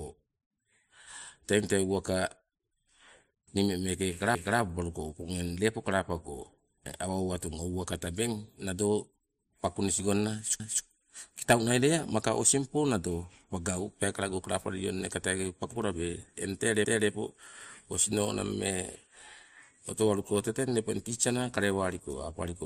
Teng tee uwaka ni ummeng meeke kalapabaluko, opong eng kalapago awa owatung o uwaka tabeng nado pakunisi gonna, kitau nai lea maka osing po nado pangau peekalago kalapaliko inne ka tei pakualabe, eng tee lebo osino nammee otowalu tete opong ninang titsa naa kalewaliko, apaliko